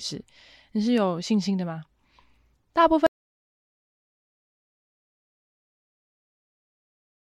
市，你是有信心的吗？大部分